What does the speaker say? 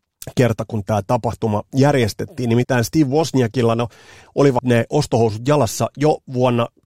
kerta, kun tämä tapahtuma järjestettiin. Nimittäin Steve Wozniakilla no, olivat ne ostohousut jalassa jo vuonna